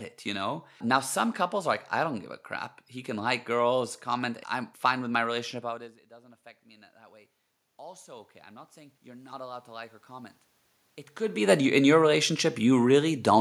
it, you know? Now, some couples are like, I don't give a crap. He can like girls, comment, I'm fine with my relationship how it is. It doesn't affect me in that, that way. Also, okay, I'm not saying you're not allowed to like or comment. It could be that you, in your relationship, you really don't